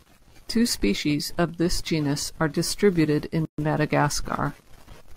Two species of this genus are distributed in Madagascar.